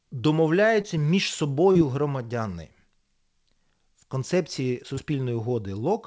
домовляються між собою громадяни. В концепції суспільної угоди Лока